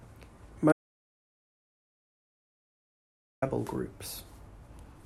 Most tribal groups.